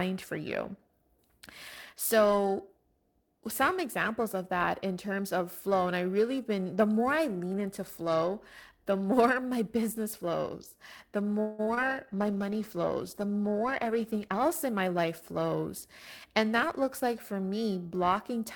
for you. So, some examples of that in terms of flow, and I really been the more I lean into flow, the more my business flows, the more my money flows, the more everything else in my life flows. And that looks like for me blocking